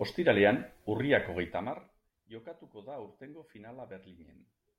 Ostiralean, urriak hogeita hamar, jokatuko da aurtengo finala Berlinen.